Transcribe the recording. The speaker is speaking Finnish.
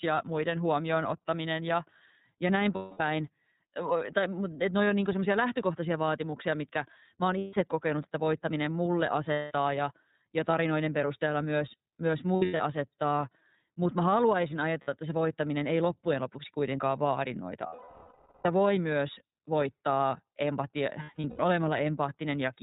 ja muiden huomioon ottaminen ja, ja näin poispäin. Tai, että noi on niinku semmoisia lähtökohtaisia vaatimuksia, mitkä mä oon itse kokenut, että voittaminen mulle asettaa ja, ja tarinoiden perusteella myös, myös muille asettaa. Mutta mä haluaisin ajatella, että se voittaminen ei loppujen lopuksi kuitenkaan vaadi noita että voi myös voittaa empatia, niin kuin olemalla empaattinen ja